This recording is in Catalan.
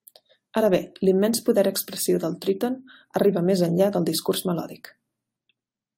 Ara bé: l'immens poder expressiu del tríton arriba més enllà del discurs melòdic.